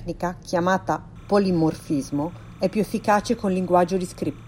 tecnica, chiamata "polimorfismo", è più efficace con linguaggi di scripting.